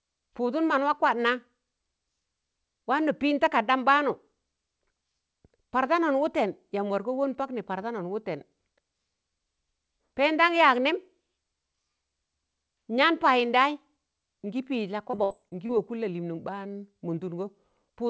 pụụdụn man wa kwadna waanọ piin takardam ɓaanụ pardanọn wụtẹn yam wargọ wọn pakni pardanọn wụtẹn pẹẹndan yaag nẹm nyaan payinɗayi ngi piiz la kọbọ ngi wọkụn Laliimịn ɓ̣aan mọntụngọ